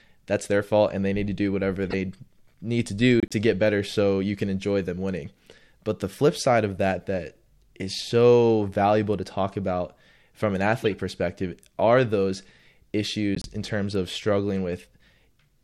that's their fault and they need to do whatever they need to do to get better so you can enjoy them winning but the flip side of that that is so valuable to talk about from an athlete perspective are those issues in terms of struggling with